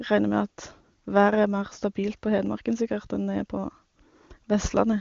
Regner med at været er mer stabilt på Hedmarken, sikkert, enn det er på Vestlandet.